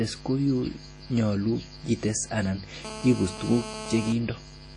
Tes ko u ye nyolu ites anan ibus tuguk che kindo.